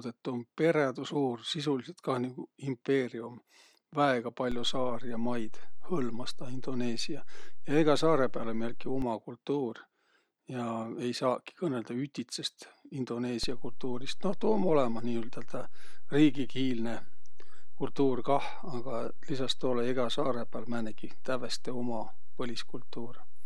et tuu um perädüsuur, sisulidsõlt kah nigu impeeriüm – väega pall'o saari ja maid hõlmas taa Indoneesiä. Ja egä saarõ pääl um jälki uma kultuur ja ei saaki kõnõldaq ütitsest indoneesiä kultuurist. Noh, tuu um olõmah, niiüteldäq riigikiilne kultuur kah, a lisas toolõ egä saarõ pääl määnegi tävveste uma põliskultuur.